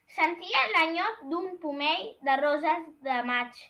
sentia l'enyor d'un pomell de roses de maig